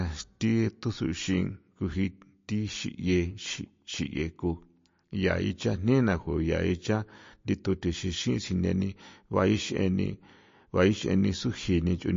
thi tusuxin' nguji thi xi'ie xi' xi'ie ku ya icha jnena juya icha ndithu tuixixin' sineni gua ix'eni gua ix'eni suji nich'u